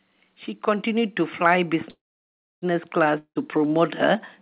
she continued to fly business class promote her album